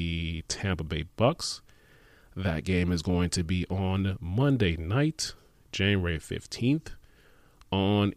the tampa bay bucks that game is going to be on monday night january 15th on